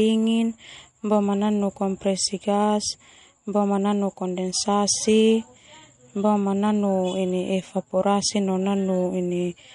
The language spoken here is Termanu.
pendingin, boma nanu kompresi gas, boma nanu kondensasi, boma nanu in evaporasi, ini